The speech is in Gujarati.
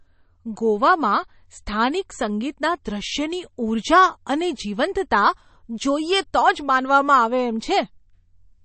ગોવામાં સ્થાનિક સંગીતના દૃશ્યની ઊર્જા અને જીવંતતા જોઈએ તો જ માનવામાં આવે એમ છે.